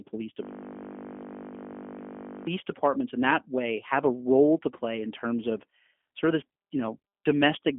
police police departments in that way have a role to play in terms of sort of this, you know, domestic